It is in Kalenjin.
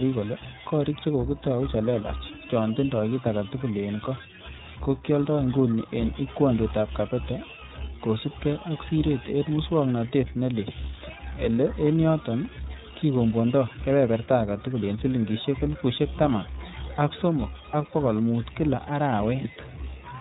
kole,"Gorik che kokitou che lelach chon tindoi kit agetugul en goo ko kioldon inguni en ingwodutab Kabete." Kosiibge ak siret en muswog'notet ne leel, ele en yoton kikombwondo kebeberta agetugul en silingisiek elfusiek taman ak somok ak bogol mut kila arawet.